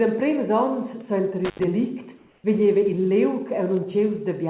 emprems onns suenter delict vegneva il liug aunc untgius da